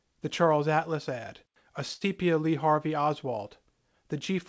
the Charles Atlas ad, a sepia Lee Harvey Oswald, the G